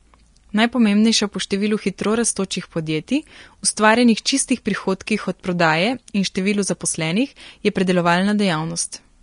Najpomembnejša po številu hitro rastočih podjetij, ustvarjenih čistih prihodkih od prodaje in številu zaposlenih je predelovalna dejavnost.